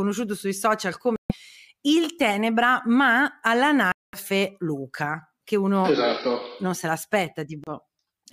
conosciuto sui social come il Tenebra, ma all'anagrafe Luca, che uno esatto. non se l'aspetta, tipo